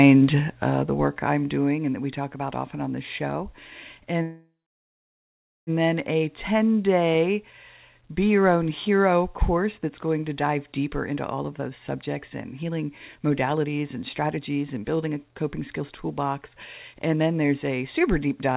behind uh, the work I'm doing and that we talk about often on the show. And then a 10 day Be Your Own Hero course that's going to dive deeper into all of those subjects and healing modalities and strategies and building a coping skills toolbox. And then there's a super deep